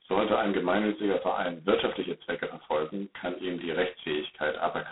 Sollte ein gemeinnütziger Verein wirtschaftliche Zwecke verfolgen, kann ihm die Rechtsfähigkeit aberkannt